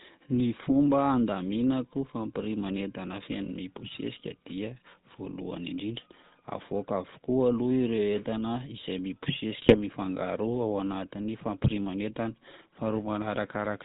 Ny fomba handaminako fampirimaana entana feno mibosesika dia voalohany indrindra avoaka avokoa aloha ireo entana izay mibosesika mifangaro ao anatin'ny fampirimana entana, faharoa manarakarak'izay